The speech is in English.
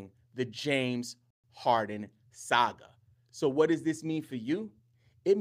the James Harden saga. So, what does this mean for you? It